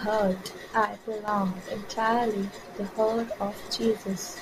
heart, I belong entirely to the Heart of Jesus.